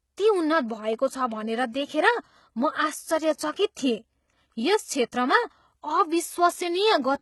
कति उन्नत भएको छ भनेर देखेर म आश्चर्यचकित थिएँ। यस क्षेत्रमा अविश्वसनीय